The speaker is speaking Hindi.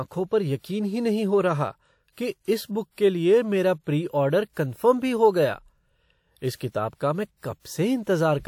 आँखों पर यकीन ही नहीं हो रहा कि इस बुक के लिए मेरा प्री ऑर्डर कन्फ़र्म भी हो गया। इस किताब का मैं कब से इंतज़ार